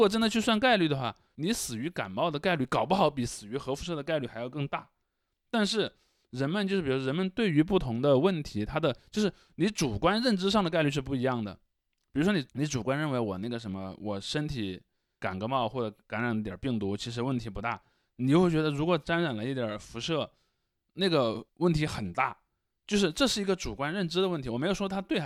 果真的去算概率的话，你死于感冒的概率，搞不好比死于核辐射的概率还要更大。但是，人们就是，比如人们对于不同的问题，他的就是你主观认知上的概率是不一样的。比如说，你你主观认为我那个什么，我身体感个冒或者感染点病毒，其实问题不大。你又会觉得，如果沾染了一点辐射，那个问题很大。就是这是一个主观认知的问题，我没有说它对还